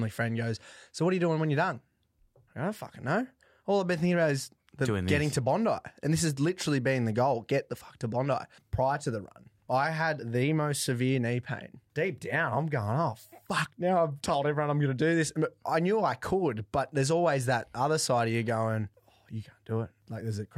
friend goes, So what are you doing when you're done? I don't fucking know. All I've been thinking about is the, doing getting this. to Bondi. And this has literally been the goal. Get the fuck to Bondi. Prior to the run, I had the most severe knee pain. Deep down, I'm going, oh fuck, now I've told everyone I'm gonna do this. I knew I could, but there's always that other side of you going, do it. Like there's a crack